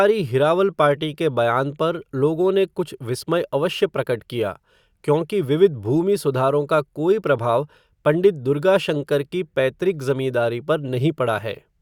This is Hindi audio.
हिरावल पार्टी के बयान पर, लोगों ने, कुछ विस्मय अवश्य प्रकट किया, क्योंकि, विविध भूमिसुधारों का, कोई प्रभाव, पण्डित दुर्गाशङ्कर की पैतृक ज़मींदारी पर, नहीं पड़ा है